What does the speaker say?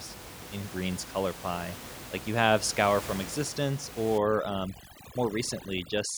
in Green's color pie. Like you have Scour from Existence, or um, more recently, just